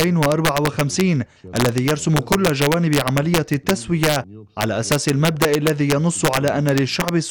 2254 الذي يرسم كل جوانب عملية التسوية على أساس المبدأ الذي ينص على أن للشعب